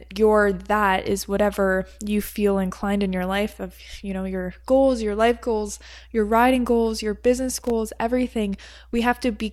your that is whatever you feel inclined in your life of, you know, your goals, your life goals, your riding goals, your business goals, everything. We have to